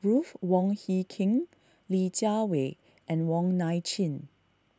Ruth Wong Hie King Li Jiawei and Wong Nai Chin